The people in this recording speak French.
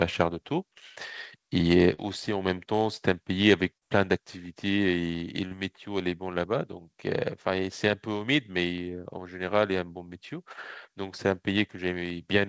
cher de tout. Et euh, aussi, en même temps, c'est un pays avec plein d'activités et, et le météo, elle est bon là-bas. Donc, euh, enfin, c'est un peu humide, mais euh, en général, il y a un bon météo. Donc, c'est un pays que j'ai bien